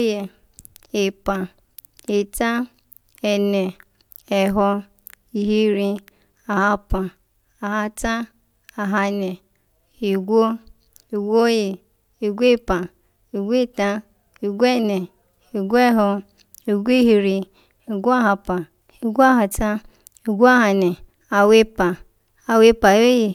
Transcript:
Oye, epa, eta, ene eho, ihiri, ahapa, ahata, ahane, igwo, igwoye, igwepa, igweta, igwene, igweho, igwihiri, igwahapa, igwahata, igwahane, awepa, awepaayoye,